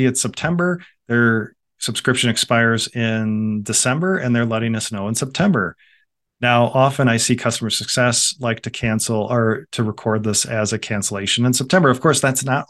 it's September, they're subscription expires in December and they're letting us know in September. Now, often I see customer success like to cancel or to record this as a cancellation in September. Of course, that's not